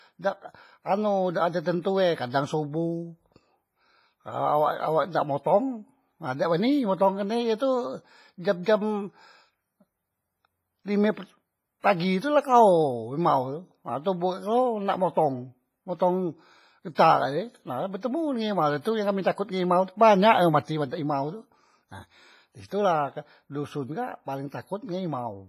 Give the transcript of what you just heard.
dak anu dak ade tentue kadang soboh, na awa awak nak motong, nah dak bani motong kerne ye tu jam jam lime pa pagi tu la kleho himau tu nah tobo kak la kleho nak motong motong getah kak tadi nah betemu dengan himau nah he tu yang kami takut dengan himau tu banyak yang mati matak himau tu, nah disitulah doson kak paling takut ngan himau.